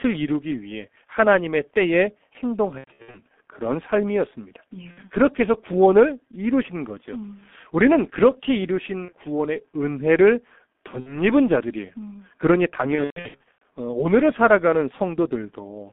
이루기 위해 하나님의 때에 행동하시는 그런 삶이었습니다. 예. 그렇게 해서 구원을 이루신 거죠. 음. 우리는 그렇게 이루신 구원의 은혜를 덧입은 자들이에요. 음. 그러니 당연히 어, 오늘을 살아가는 성도들도